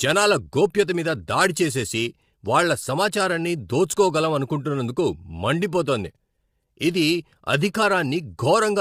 జనాల గోప్యతమీద దాడి చేసేసి, వాళ్ల సమాచారాన్ని దోచుకోగలం అనుకుంటున్నందుకు మండిపోతోంది. ఇది అధికారాన్ని ఘోరంగా